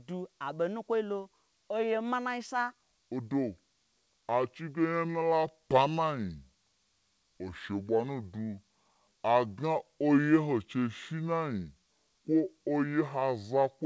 aɓo nukwoilo oye manaisa odo achige nya nalapa nna nyi oshe ɓwanu du agna oye n hoche shi nnanyi kwo oye n ha zakoi atu